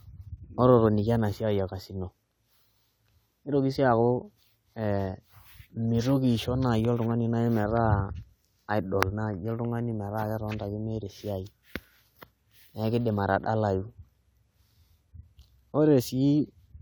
ototonikia ena siyai ee kasino neitoki sii aaku meitoki aishio nayii oltung'ani metaa idle nayii oltung'ani metaa ketonita ake meeta esiai naa keidim atadalayu oree sii